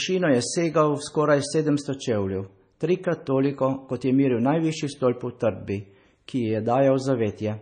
višino je segal skoraj sedemsto čevljev, trikrat toliko, kot je meril najvišji stolp v utrdbi, ki ji je dajal zavetje.